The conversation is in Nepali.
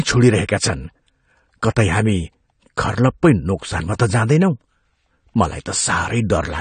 छोडिरहेका छन्। कतै हामी खर्लप्पै नोक्सानमा त जाँदैनौँ? मलाई त साह्रै डर